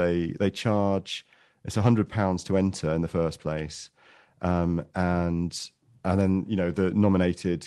they they charge it's hundred pounds to enter in the first place, um, and and then you know the nominated